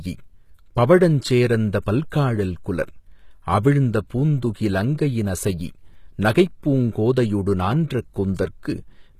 பவழஞ் சேரந்த பல்கா ழல்குலர் அவிழ்ந்த பூந்துகி லங்கையி னசைஇ நகைப்பூங் கோதையொடு நான்ற கூந்தற்கு